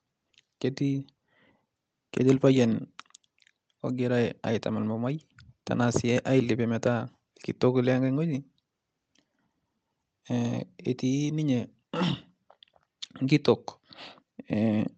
ketii lpayian ogirae oitam lmumai tanasii ailepie metaa lkitok lengae ng'oji etii ninye nkitok